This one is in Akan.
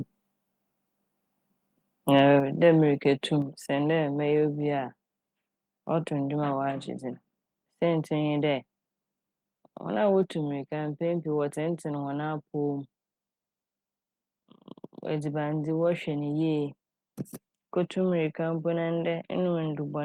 dɛ emirkatu m' sen dɛ mɛyɛ obi a ɔtow ndwom a ɔagye dzin saintsir nye dɛ hɔn a wotu mirka n' mpɛn pii wɔtsentseen hɔn apɔw m'. Edzibandzi wɔhwɛ ne yie, kotu mirka na ndɛ enom ndubɔn